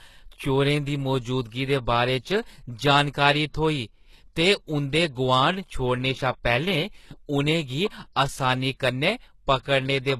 चोरें दी मजूदगी दे बारे च जानकारी थ्होई ते उंʼदे गुआंढ छोड़ने शा पैह्‌लें उʼनें गी असानी कन्नै पकड़ने दे